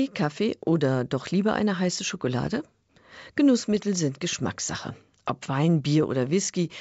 Kaffee oder doch lieber eine heiße Schokolade? Genussmittel sind Geschmackssache. Ob Wein, Bier oder Whisky,